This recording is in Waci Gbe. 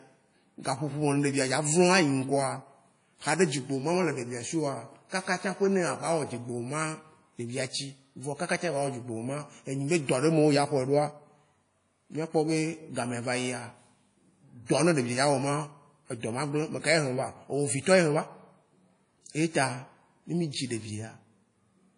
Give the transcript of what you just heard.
Gaƒoƒo ke me ɖevia dza aʋlu a yi ŋkɔa, xaɖe dzigbewoma me le ɖevia shioa, kaka tsaƒe ne a va wɔ dzigbewoma, ɖevia tsi. Vɔ kaka tse ava wɔ dzigbewoma enyi be dɔɖeme o ɖza xɔɛ ɖoa, mia kpɔ be gamea va yia, Eɖɔ yi ne ɖevia dza wɔma edɔma gble, meka ye hĩ ʋa? ewó vi tɔ ye hĩ va. Eye ta, ne mi dzi ɖevia,